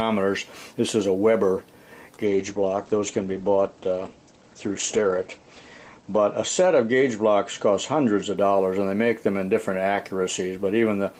micrometers. This is a Webber gauge block. Those can be bought uh, through Starrett. But a set of gauge blocks costs hundreds of dollars and they make them in different accuracies, but even the